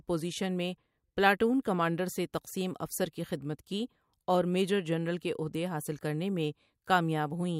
position میں platoon commander سے تقسیم افسر کی خدمت کی اور میجر جنرل کے عہدے حاصل کرنے میں کامیاب ہوئیں